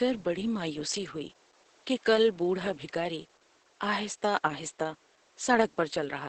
کر بڑی مایوسی ہوئی کہ کل بوڑھا بھکاری آہستہ آہستہ سڑک پر چل رہا